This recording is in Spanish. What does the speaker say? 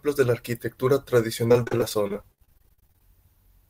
de la arquitectura tradicional de la zona.